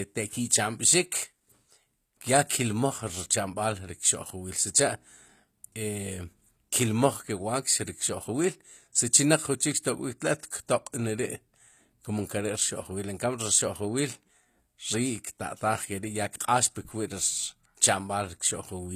ataq ke'chamb'xik yaa kilmaj ri kchambál ri kxo'jwil si cha 'kilmaj ke wakx ri rxo'jwil si chinaq ju chik xtok'wik xtoq' ne ri kum nkere'encambio ri rxo'jwil rii kta'taaj ke ri ya kq'aaj pu kwi'wu rchamb'al wu kxo'jwil.